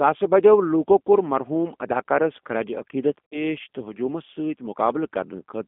ساسہِ بٔدیو لوکو کوٚر مَرحوٗم اداکارس خراج عقیدت پیش تہٕ ہجٔوٗمس سۭتۍ مُقابلہٕ کَرنہِ